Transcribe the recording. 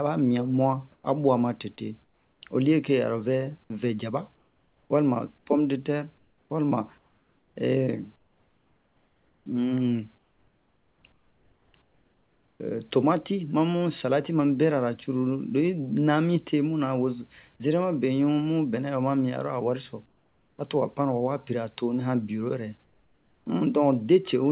aba mian mu'an a buwa matete au lieu que aro vɛ vɛɛ jaba walima pomme de terre walima um tomati manu salati manu berara curulu loyi na mite muna wozo zerema beɲu mu bɛnɛ o mami aro a wariso a to wa pan lo wawa piri'a tonu han birorɛ um donc de ce'u